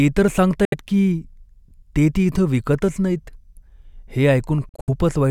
ते तर सांगतायत की ते ती इथे विकतच नाहीत. हे ऐकून खूपच वाईट